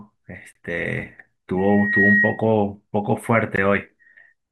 este, tuvo, tuvo un poco, poco fuerte hoy.